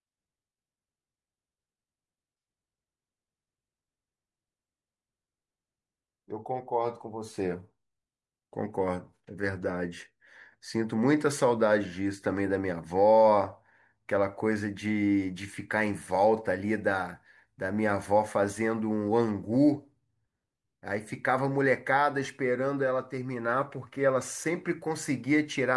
Eu concordo com você. Concordo, é verdade. Sinto muita saudade disso também da minha avó, aquela coisa de, de ficar em volta ali da, da minha avó fazendo um angu. Aí ficava a molecada esperando ela terminar, porque ela sempre conseguia tirar